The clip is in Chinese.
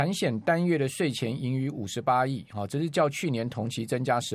产险单月的税前盈余五十八亿，哦，这是较去年同期增加十